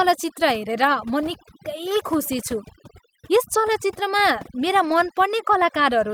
चलचित्र हेरेर म निकै खुसी छु। यस चलचित्रमा मेरा मनपर्ने कलाकारहरू